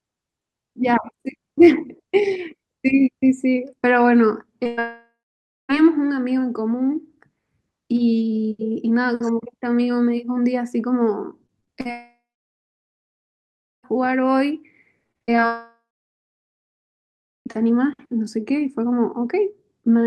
Ya. Sí, sí, sí. Pero bueno, eh, teníamos un amigo en común y, y nada, como que este amigo me dijo un día así como, eh, jugar hoy, eh, te animas, no sé qué, y fue como, ok. Me-